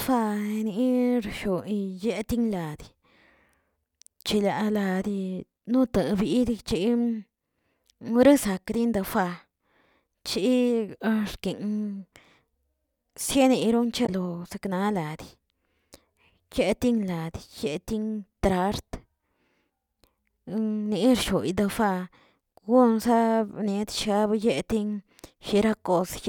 fay nirjo yetinladi, chila ladi nota biedigchi wresakrindaafa bchi orkin sienerin chelo gnaladi, yetin ladi yetin laxt nershoid defa gonza bietsha yetin jierakos